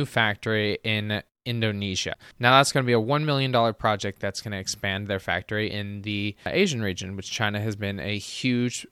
factory in Indonesia. Now, that's going to be a $1 million project that's going to expand their factory in the Asian region, which China has been a huge